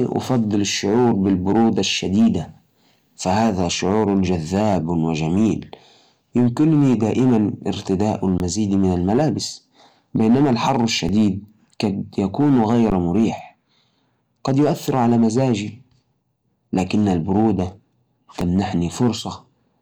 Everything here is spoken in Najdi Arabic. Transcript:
أفضل أشعر برودة جديدة لأن البرودة أقدر أتحملها بملابس دافئة أو أشرب شيء ساخن أما الحرالشديد فهو مرهق بيخلي الواحد ما يقدر يتحرك أو يركز في النهاية البرودة فيها أمل للتدفئة لكن الحر يكون صعب